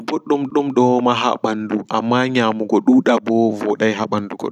ɓoddum do maha ɓandu amma nyamugo dudaɓo vodai ha ɓandu